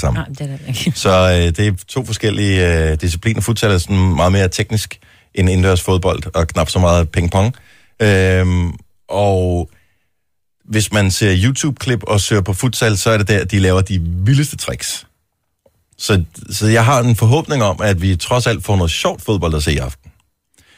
samme. Nej, det er det ikke. Så øh, det er to forskellige øh, discipliner. Futsal er sådan meget mere teknisk end indendørs fodbold, og knap så meget pingpong. Øhm, og hvis man ser YouTube-klip og søger på futsal, så er det der, de laver de vildeste tricks. Så, så jeg har en forhåbning om, at vi trods alt får noget sjovt fodbold at se i aften.